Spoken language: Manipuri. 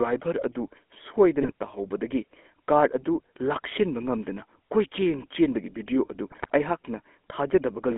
ꯗ꯭ꯔꯥꯏꯚꯔ ꯑꯗꯨ ꯁꯣꯏꯗꯅ ꯇꯥꯍꯧꯕꯗꯒꯤ ꯀꯥꯔ꯭ꯠ ꯑꯗꯨ ꯂꯥꯛꯁꯤꯟꯕ ꯉꯝꯗꯅ ꯀꯣꯏꯆꯦꯟ-ꯆꯦꯟꯕꯒꯤ ꯚꯤꯗ꯭ꯌꯣ ꯑꯗꯨ ꯑꯩꯍꯥꯛꯅ ꯊꯥꯖꯗꯕꯒ